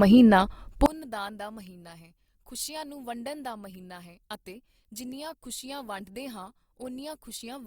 ਮਹੀਨਾ ਪੁੰਨਦਾਨ ਦਾ ਮਹੀਨਾ ਹੈ, ਖੁਸ਼ੀਆਂ ਨੂੰ ਵੰਡਣ ਦਾ ਮਹੀਨਾ ਹੈ ਅਤੇ ਜਿੰਨੀਆਂ ਖੁਸ਼ੀਆਂ ਵੰਡਦੇ ਹਾਂ, ਓਨੀਆਂ ਖੁਸ਼ੀਆਂ